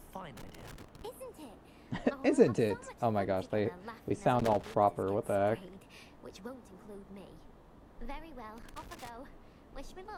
fine idea. Isn't it? Oh, Isn't it? So oh my gosh, they we sound all proper. What the heck? Which won't include me. Very well, off I go. Wish me